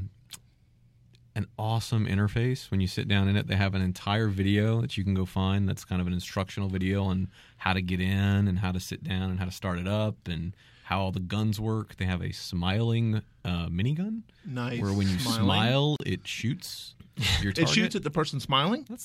an awesome interface when you sit down in it. They have an entire video that you can go find that's kind of an instructional video on how to get in and how to sit down and how to start it up and how all the guns work. They have a smiling uh, minigun. Nice. Where when you smiling. smile, it shoots your target. it shoots at the person smiling. That's